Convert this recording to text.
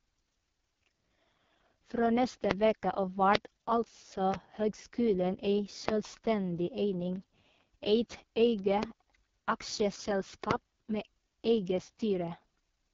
Frå neste veke av vert altså høgskulen ei sjølvstendig eining, eit eige aksjeselskap med eige styre.